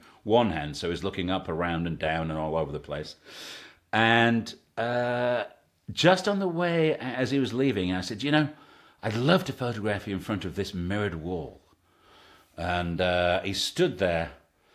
one hand, so he's looking up, around, and down, and all over the place. And uh, just on the way, as he was leaving, I said, "You know, I'd love to photograph you in front of this mirrored wall." And uh, he stood there,